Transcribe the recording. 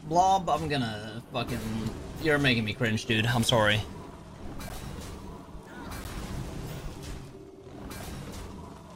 Blob, I'm gonna fucking... You're making me cringe, dude. I'm sorry.